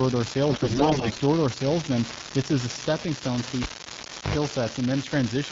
to door sales, but no, like door to door salesmen, this is a stepping stone for you skill sets and then transition